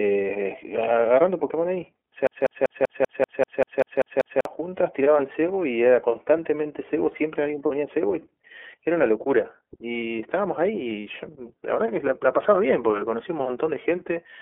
eh, agarrando Pokémon ahí. O sea, juntas, tiraban cebo y era constantemente cebo, siempre alguien ponía cebo y era una locura. Y estábamos ahí y yo, la verdad que la, la pasaba bien porque conocí un montón de gente.